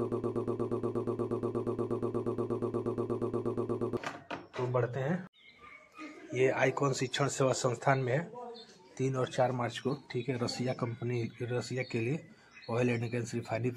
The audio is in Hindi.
तो बढ़ते हैं ये आईकॉन शिक्षण सेवा संस्थान में है तीन और चार मार्च को ठीक है रसिया कंपनी रसिया के लिए ऑयल एंड गैस रिफाइनरी